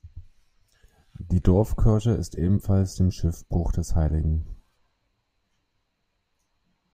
Die Dorfkirche ist ebenfalls dem Schiffbruch des hl.